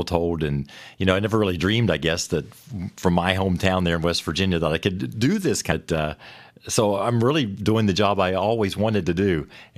told, and you know, I never really dreamed, I guess, that from my hometown there in West Virginia that I could do this kind but. Uh, so I'm really doing the job I always wanted to do.